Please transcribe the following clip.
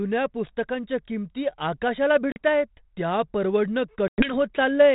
जुन्या पुस्तकांच्या किमती आकाशाला भिडतायत. त्या परवडणं कठीण होत चाललंय.